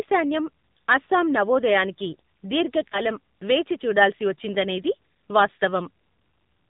ఈశాన్యం, అస్సాం నవోదయానికి దీర్ఘ కాలం వేచి చూడాల్సి వచ్చిందనేది వాస్తవం.